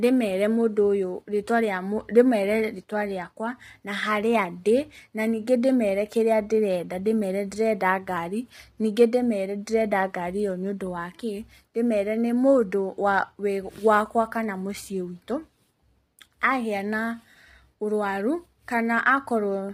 ndĩmere rĩtwa rĩakwa, na harĩa ndĩ, na ningĩ ndĩmere kĩrĩa ndĩrenda, ndĩmere ndĩrenda ngari, ningĩ ndĩmere ndĩrenda ngari ĩyo nĩ ũndũ wa kĩ, ndĩmere nĩ mũndũ wĩ gwaka kana mũciĩ witũ, agĩa na ũrwaru kana akorwo